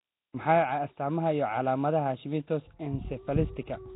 Waa maxay astaamaha iyo calaamadaha Hashimoto's encephalitiska?